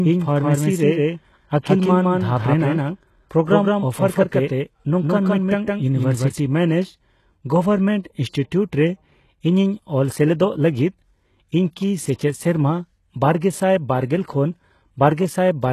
ᱤᱧ ᱯᱷᱟᱨᱢᱮᱥᱤ ᱨᱮ ᱟᱹᱠᱤᱞ ᱢᱟᱱ ᱫᱷᱟᱯ ᱨᱮᱱᱟᱜ ᱯᱨᱳᱜᱨᱟᱢ ᱚᱯᱷᱟᱨ ᱠᱟᱛᱮ ᱱᱚᱝᱠᱟᱱ ᱢᱤᱫᱴᱟᱝ ᱤᱭᱩᱱᱤᱣᱮᱨᱥᱤᱴᱤ ᱢᱮᱱᱮᱡᱰᱼᱜᱚᱣᱚᱨᱢᱮᱱᱴ ᱤᱱᱥᱴᱤᱴᱤᱭᱩᱴ ᱨᱮ ᱤᱧᱤᱧ ᱚᱞ ᱥᱮᱞᱮᱫᱚᱜ ᱞᱟᱹᱜᱤᱫ, ᱤᱧ ᱠᱤ ᱥᱮᱪᱮᱫ ᱥᱮᱨᱢᱟ ᱵᱟᱨᱜᱮᱥᱟᱭ ᱵᱟᱨᱜᱮᱞ ᱠᱷᱚᱱ ᱵᱟᱨᱜᱮᱥᱟᱭ